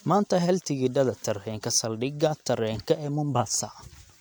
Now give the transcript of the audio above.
maanta hel tigidhada tareenka saldhiga tareenka ee mombasa